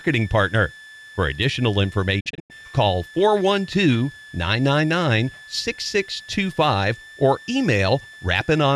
marketing partner. For additional information, call 412 999 6625 or email